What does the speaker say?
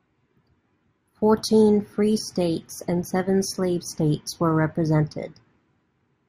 Fourteen free states and seven slave states were represented.